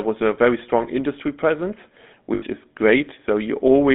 was a very strong industry presence which is great so you always